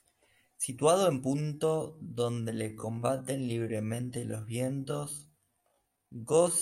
Situado en punto donde le combaten libremente los vientos; goza